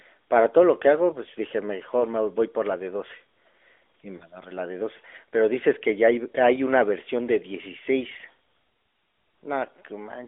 para todo lo que hago, pues dije, mejor me voy por la de doce Y me agarré la de doce Pero dices que ya hay, hay una versión de dieciséis No, que manches,